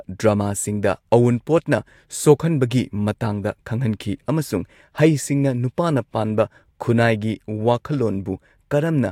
ꯗ꯭ꯔꯃꯥꯁꯤꯡꯗ ꯑꯎꯟꯄꯣꯠꯅ ꯁꯣꯛꯍꯟꯕꯒꯤ ꯃꯇꯥꯡꯗ ꯈꯪꯍꯟꯈꯤ ꯑꯃꯁꯨꯡ ꯍꯩꯁꯤꯡꯅ ꯅꯨꯄꯥꯅ ꯄꯥꯟꯕ ꯈꯨꯅꯥꯢꯒꯤ ꯋꯥꯈꯜꯂꯣꯟꯕꯨ ꯀꯔꯝꯅ